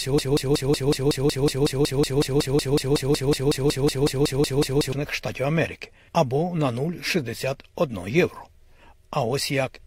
Сполучених Штатів Америки або на 0,61 євро. А ось як